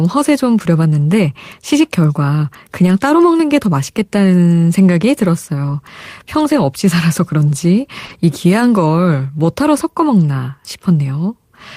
허세 좀 부려봤는데 시식 결과 그냥 따로 먹는 게 더 맛있겠다는 생각이 들었어요. 평생 없이 살아서 그런지 이 귀한 걸 못하러 섞어 먹나 싶었네요.